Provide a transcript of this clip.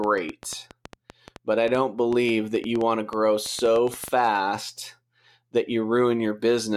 great. But I don't believe that you want to grow so fast that you ruin your